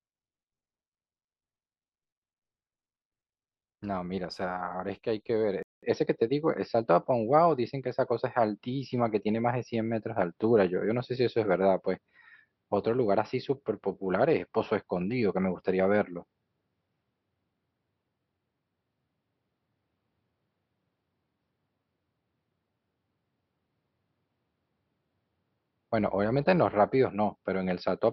No, mira, o sea, ahora es que hay que ver. Ese, ese que te digo, el salto a Ponguao, dicen que esa cosa es altísima, que tiene más de 100 metros de altura. Yo, yo no sé si eso es verdad, pues. Otro lugar así súper popular es Pozo Escondido, que me gustaría verlo. Bueno, obviamente en los rápidos no, pero en el Salto